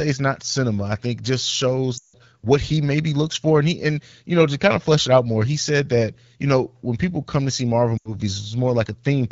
it's not cinema, I think just shows what he maybe looks for. And he and you know, to kind of flesh it out more, he said that, you know, when people come to see Marvel movies, it's more like a theme